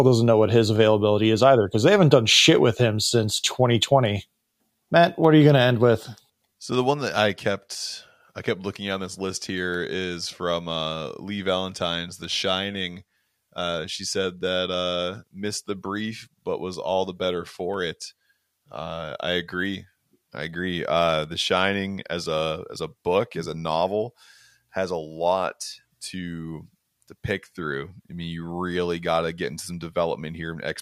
doesn't know what his availability is either because they haven't done shit with him since 2020 matt what are you going to end with so the one that i kept I kept looking on this list here is from uh, Lee Valentine's The Shining. Uh, she said that uh, missed the brief, but was all the better for it. Uh, I agree. I agree. Uh, the Shining as a as a book as a novel has a lot to to pick through. I mean, you really got to get into some development here and